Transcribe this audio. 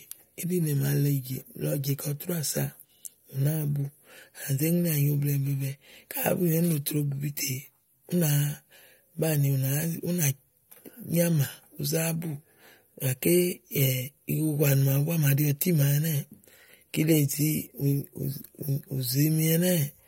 íɖìnè màa lè jè lɔ jè kɔ tròà sa, ù nàáa bu, à nà zé ŋleèà nyo blɛ̀ɛ bɛ̀ɛ bɛ̀ɛ ka àá bùnyo ni éè nòo tro gbi gbi tè ú nàá banli, ù nàáa, ú nàá nyàmà, ùú záá buù gàké ihoho àni màa ɖi ɔtí màawu ɛnɛ́ɛ̀, kile zìí ùù zimi ɛnɛ́